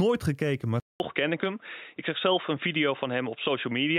nooit gekeken, maar toch ken ik hem. Ik zag zelf een video van hem op social media.